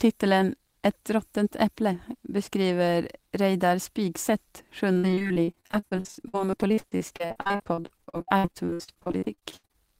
tittelen «Et råttent eple» beskriver Reidar Spigseth 7. juli Apples monopolistiske iPod- og iTunes-politikk.